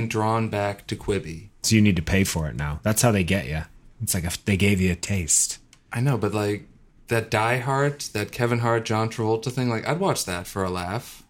drawn back to Quibi. So you need to pay for it now. That's how they get you. It's like if they gave you a taste. I know, but like that Die Hard, that Kevin Hart, John Travolta thing, like I'd watch that for a laugh.